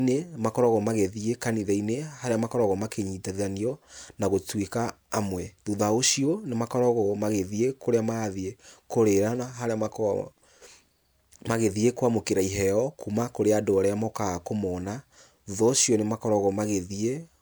makoragwo magĩthiĩ kanitha-inĩ, harĩa makoragwo makĩnyitithanio na gũtuĩka amwe. Thutha ũcio nĩ makoragwo magĩthiĩ kũrĩa mathiĩ kũrĩra na harĩa makoragwo magĩthiĩ kwamũkĩra iheo kuuma kũrĩ andũ arĩa mokaga kũmona. Thutha ũcio nĩ makoragwo magĩthiĩ,